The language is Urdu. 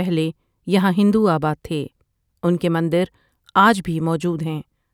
پہلے یہاں ہندو آباد تھے اُن کے مندر آج بھی موجود ہیں